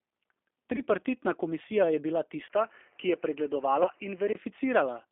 Tripartitna komisija je bila tista, ki je pregledovala in verificirala.